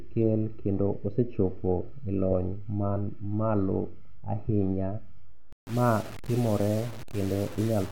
osekel kendo osechopo e lony man malo ahinya, ma timore kendo inyalo